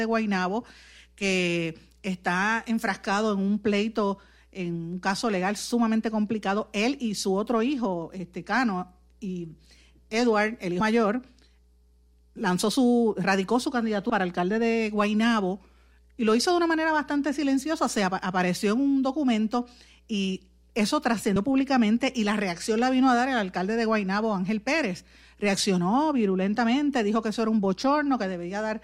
de Guaynabo, que está enfrascado en un pleito, en un caso legal sumamente complicado, él y su otro hijo, este Cano, y Edward, el hijo mayor, lanzó su, radicó su candidatura para alcalde de Guaynabo, y lo hizo de una manera bastante silenciosa, se apareció en un documento y eso trascendió públicamente y la reacción la vino a dar el alcalde de Guaynabo, Ángel Pérez, reaccionó virulentamente, dijo que eso era un bochorno, que debía dar,